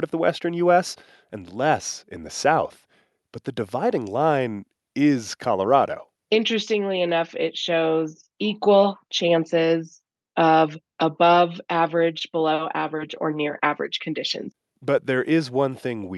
of the western U.S. and less in the south. But the dividing line is Colorado. Interestingly enough, it shows equal chances of above average, below average, or near average conditions. But there is one thing we